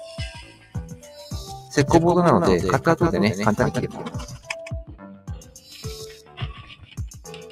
石膏ボードなので、カッター等でね、簡単に切れます。